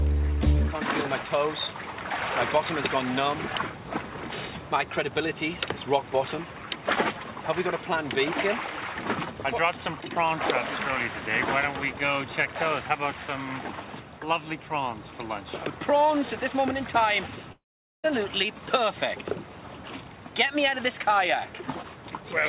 my toes. My bottom has gone numb. My credibility is rock bottom. Have we got a plan B, Kim? I dropped some prawn traps earlier today. Why don't we go check those? How about some lovely prawns for lunch? The prawns at this moment in time absolutely perfect. Get me out of this kayak. Grab